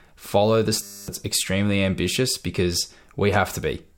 follow the stuff that's extremely ambitious because we have to be.